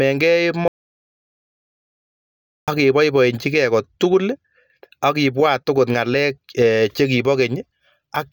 keamekei emoo, ak boiboinchikei kotugul ak kibwat angot ngalek chekibo keny ak